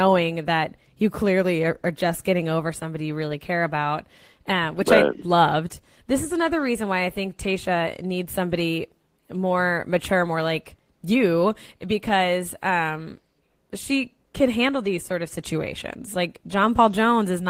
knowing that you clearly are, are just getting over somebody you really care about, uh, which right. I loved. This is another reason why I think Tayshia needs somebody more mature, more like you, because um, she can handle these sort of situations. Like John Paul Jones is